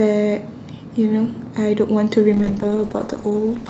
that you know I don't want to remember about the old